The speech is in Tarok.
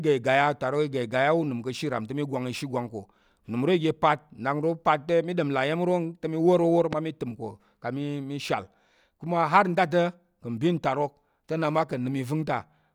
utarok i ga igaya unəm ka̱ ashe iram te mi ggwang ishi ggwan ko, unəm uro i ga pat nnap nro pat n là iya̱m iro te mi wor awor ɓa mi təm ko kang mi shal kuma har nda ka̱ mbin ntarok te, nna mma ka̱ nəm iva̱ng ta